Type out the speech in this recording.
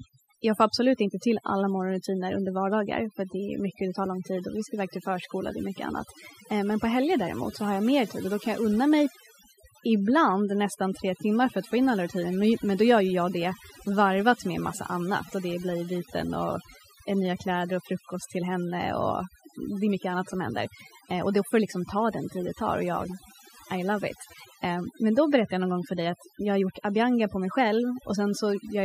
jag får absolut inte till alla morgonrutiner under vardagar, för det är mycket, det tar lång tid och vi ska iväg till förskola, det är mycket annat. Eh, men på helger däremot så har jag mer tid och då kan jag unna mig ibland nästan tre timmar för att få in alla rutiner, men då gör ju jag det varvat med massa annat och det är blöjbyten och eh, nya kläder och frukost till henne och det är mycket annat som händer. Eh, och då får det liksom ta den tid det tar och jag i love it. men då berättade jag någon gång för dig att jag har gjort Abianga på mig själv och sen så gör